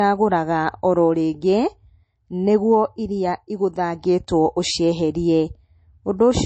ũcicagũraga oro rĩngĩ nĩgũo iria igũthangĩtwo ũcieherie. Ũndũ ũcio